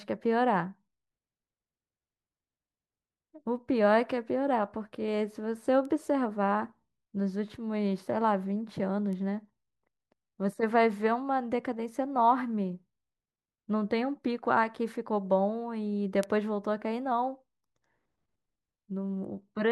que é piorar. O pior é que é piorar, porque se você observar nos últimos, sei lá, 20 anos, né? Você vai ver uma decadência enorme. Não tem um pico, ah, aqui ficou bom e depois voltou a cair, não. No, por,